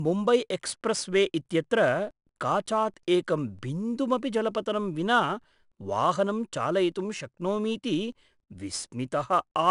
express वे इत्यत्र काचात् एकं बिन्दुमपि जलपतनं विना वाहनं चालयितुं शक्नोमीति विस्मितः